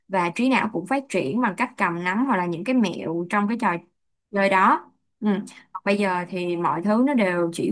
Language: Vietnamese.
và trí não cũng phát triển bằng cách cầm nắm hoặc là những cái mẹo trong cái trò chơi đó ừ. Bây giờ thì mọi thứ nó đều chỉ